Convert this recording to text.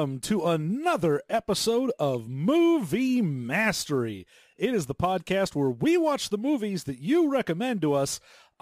to another episode of Movie Mastery. It is the podcast where we watch the movies that you recommend to us.